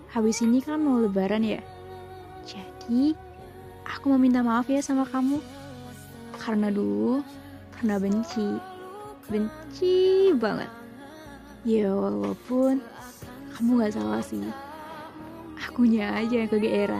habis ini kan mau lebaran ya? Jadi, aku mau minta maaf ya sama kamu karena dulu pernah benci benci banget ya walaupun kamu gak salah sih akunya aja yang kegeeran